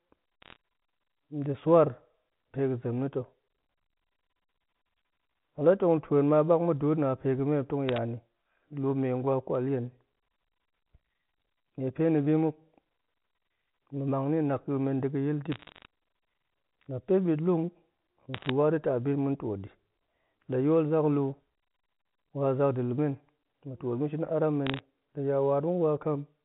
pe ga̱ zem na̱ to ma̱p la tong tuhen ma bak muduut na̱ma a pe ga̱me ma̱p tong yaheni lu mai angwa kwalyen, niefe ni bimuk ma̱mang ni a naƙa̱men to ga̱yil dip hen la pet bit lung hen su bina̱ wa de too di la yol zak lu wazak da̱ lumen ma̱ tiot ma̱ shin arammen ni la yawar muk wa kam